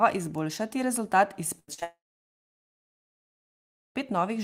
izboljšati rezultat izpred pet novih